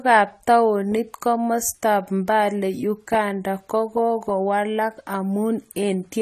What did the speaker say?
kap townit komostab Mbale Uganda kokowalak amun eng